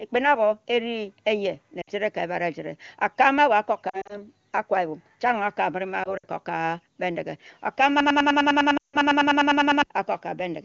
Ekpin a-bor, eri e-yeh na-ejire. Akae ma-ahbo a-kok ka Akwa-Ibom, chang nong akae mawut ekok ka Bendeghe. Akae ma ma-akok ka Bendeghe.